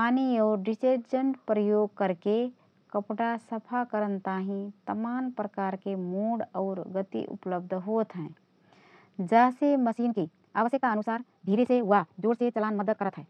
पानी और डिटर्जेन्ट प्रयोग करके कपडा सफा करन ताहिँ तमान प्रकारके मोड और गति उपलब्ध होतहएँ । जासे मसिनके आवश्यकता अनुसार धिरेसे वा जोडसे चलान मद्दत करत हए